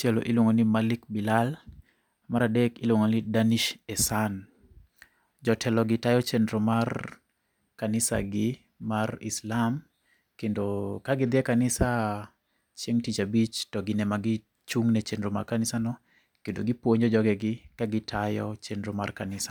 Machielo iluongo ni Malik Bilhal. Mar dek iluongo ni Danish Esan. Jotelo gi tayo chendro mar kanisa gi mar Islam kendo ka gidhi e kanisa chieg' tich abich, to gin ema gichung' ne chenro mar kanisano, kendo gipuonjo jogegi ka gitayo chendro mar kanisano